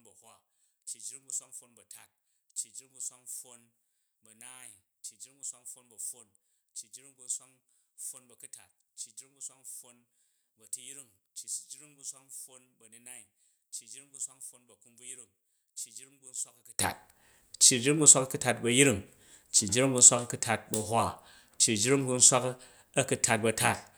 bu̱ a̱hwa, cci jring bu̱ nswak npffon bu̱ a̱tat, cci jring bu̱ nswak npffon bu̱ a̱naai, cci jring bu̱ nswak npffon bu̱ a̱pffon, cci jring bu̱ nswak npffon bu̱ a̱kutat, cci jring bu̱ nswak npffon bu̱ a̱tuyring, cci jring bu̱ nswak npffon bu̱ a̱nunai, cci jring bu̱ nswak npffon bu̱ a̱kumbvuyring, cci jring bu̱ nswak a̱kutat, cci jring bu̱ nswak a̱kutat bu̱ a̱yring, cci jring bu̱ nswak a̱kutat bu̱ ahwa, cci jring bu̱ nswak a̱kutat bu̱ a̱tat,